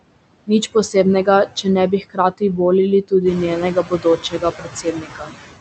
Nič posebnega, če ne bi hkrati volili tudi njenega bodočega predsednika.